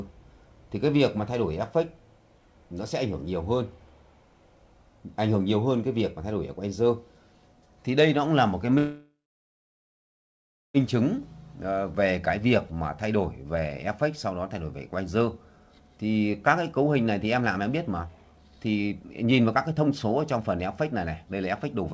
thì cái việc mà thay đổi effect nó sẽ ảnh hưởng nhiều hơn ảnh hưởng nhiều hơn cái việc mà thay đổi equalizer thì đây nó cũng là một cái minh chứng Ờ, về cái việc mà thay đổi về FX sau đó thay đổi về quanh dơ thì các cái cấu hình này thì em làm em biết mà thì nhìn vào các cái thông số ở trong phần FX này này đây là FX đầu